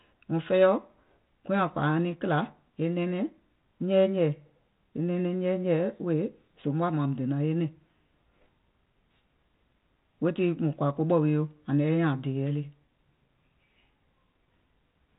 wɔŋ fɛiɔ̀ kuŋ àŋ kɔ̀à aŋ niŋ kìlà nɛɛnɛŋ nyɛɛ nyɛ̀ɛ̀, e nɛɛnɛŋ nyɛɛ nyɛ̀ɛ̀ wèè sèèùm woà mààŋ muŋ dènȧŋ e nɛ̀ŋ, weètii mùŋ kɔ̀ȧ koɓɛ̀ wii yo àŋ naŋ yɛi nyȧȧŋ dèè yɛi le.